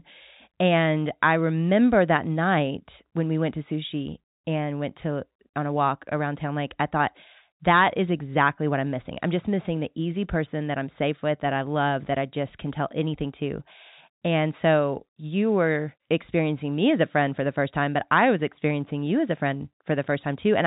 And I remember that night when we went to sushi and went to on a walk around town Like I thought that is exactly what I'm missing. I'm just missing the easy person that I'm safe with, that I love, that I just can tell anything to. And so you were experiencing me as a friend for the first time, but I was experiencing you as a friend for the first time too. And